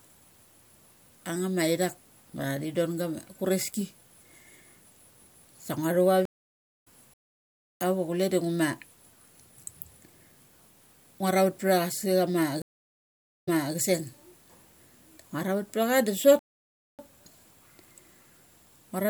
ang nga ma ithak ma thy don gama kureski. Sangua thu chave auk achule da ngu ma nuga ravat ptha cha sa ona ma chaseng. Nguaravet ptha